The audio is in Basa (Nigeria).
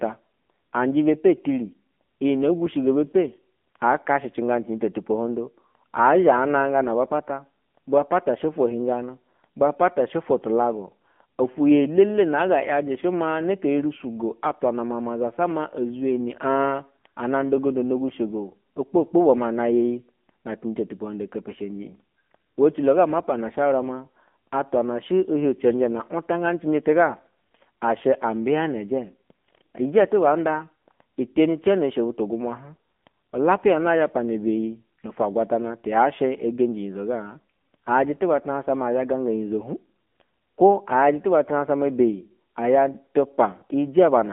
ta anjɛ be pe tiri, iyi nɛ ogwushigo be pe, aa kashecɛ nga na cenjɛ ni cenjɛ to tupohogdo, a a zha na anaygana ba pata, ba pata ofwo higjinu, ba pata shɛ ofwo tulagwu, ofwo iyi elele na na ga yajɛ shel maa neke e eri sugo atwa na mama zasa maa ee zweni ag ana nda ugondo ono gwu shigwo okpokbwo maa ana ya iyi, na cenje to tupohondo ee kepeshenji ij iwe ecilo ga ama pana ushawura maa. Atwa she. Uhiu cenje na untojgo ane cenjɛ tɛ ga, a shɛ a mbiyana ijɛ. Ije tuba aa nda itini eeg ne eshe butu gwunwa hj? Ulapeye na ee the panabeyii no ofwo agwatana te yaa shɛ ee genji unyizo gaa? A yajɛ tuba tu hagsa maa e thɛ gang unyizo hj? Kwo a yajɛ tu ba tuhansa maa beyi e thɛ tupa ijɛ bana